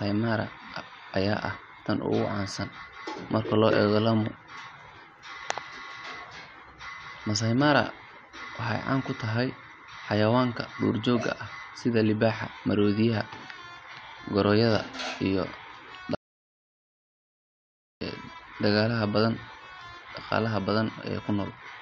ugu caansan [cs[masaai maara marka loo eego lamu. masaai maara waxey caan ku tahay xawaanada duur joogta ah sida liibaxa , maroodiga, goronyada iyo ee halkaas ku nool.